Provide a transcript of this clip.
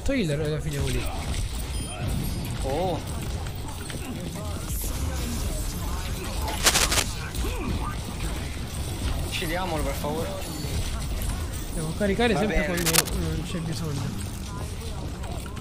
healer e la finiamo lì. Oh. uccidiamolo per favore. Devo caricare Va sempre bene. quando eh, non c'è bisogno.